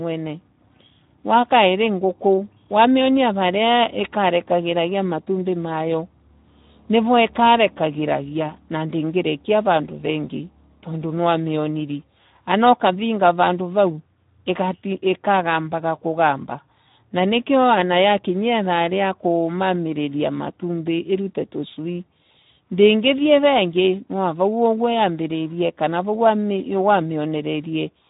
mwene. Wakaīrī ngūkū wamionia varia īkarekagīragia matumbī mayo, nivo īkarekagīragia na nitikerekaria vandu vengīī tondu nīwamionirie. Ana ūkavinga vandū vau īkagamba kūgamba. Na nīkīo an ya kinyīa īthaa ria kūmamīrīrīa matumbī īrute tūcio. ndigithie vengī nwa vauūguo ya mbīrīrīe kana vau wamionererie